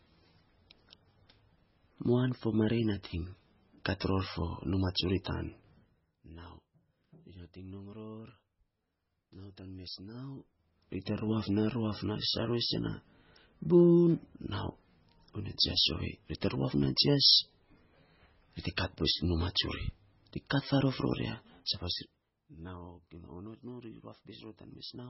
Muan fo marei nating kat ror fo numa truri tan nau. Ri nating nom ror nau tan mes nau, ri te ruaf na ruaf sainy ror isen a burny nau unya jias ovei. Ri te ruaf na jias ri te kat bus numa tsuri. Ri ka farof ror ya an sapos nau gim a onot non, ri ruaf pis ror tan mes nau